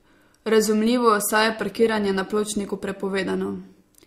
Razumljivo, saj je parkiranje na pločniku prepovedano.